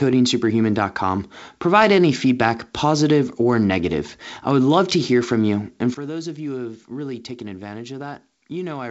decodingsuperhuman.com? Provide any feedback, positive or negative. I would love to hear from you. And for those of you who have really taken advantage of that, you know I